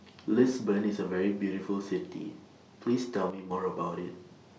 Lisbon IS A very beautiful City Please Tell Me More about IT